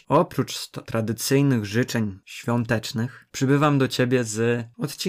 oprócz tradycyjnych życzeń świątecznych, przybywam do Ciebie z odcinkiem